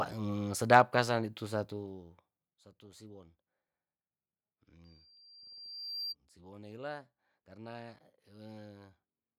kepaan sedap kasane tu satu satu siwon hemm siwon neila karna